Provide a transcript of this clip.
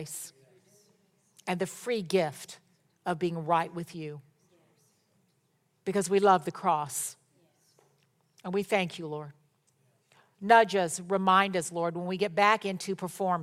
grace and the free gift of being right with you. Because we love the cross. And we thank you, Lord. Nudge us, remind us, Lord, when we get back into performance,